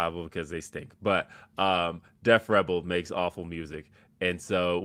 because they stink. But um, Def Rebel makes awful music. And so,